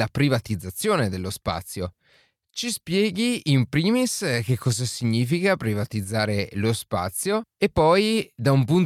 privatizzazione dello spazio. Ci spieghi in primis che cosa significa privatizzare lo spazio e poi da un punto